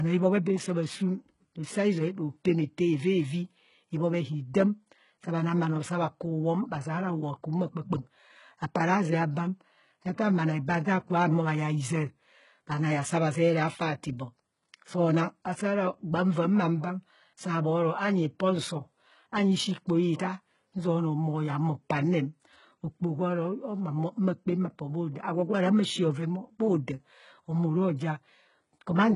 Bhanoo ibhobhe baam saa bha sum rosozai ropema eto evevi ibhobhe hidam saa bha nang bhanoo bhaku bhuwong bhazera bhuwong bhanai bha da ka ma yaa izaa, khanai saa bha zeree aha ribho, so na saa gbạạ vạạ ma bam saa bho ro anyi pon sob, anyi ishii kpaha itaa nzia onoo mo yaa mo paa nẹẹm, okpoho gwa ra humahumo ma kpa ma paa bho daa agwo gwa ra humo ashii bhoven bhọ bho daa. Moro ja kuman